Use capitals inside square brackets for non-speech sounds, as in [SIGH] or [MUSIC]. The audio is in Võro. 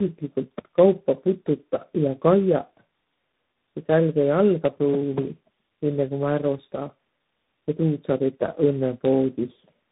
isikligult [NOISE] kaupa pututaq ja kaiaq ja sälgä-jalga pruuviq, [NOISE] inne ku ma ärq osta. Ja tuud saa tetäq õnnõ poodih.